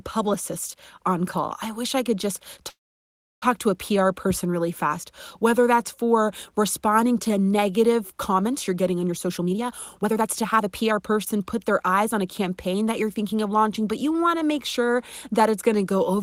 publicist on call. I wish I could just talk to a PR person really fast, whether that's for responding to negative comments you're getting on your social media, whether that's to have a PR person put their eyes on a campaign that you're thinking of launching, but you want to make sure that it's going to go over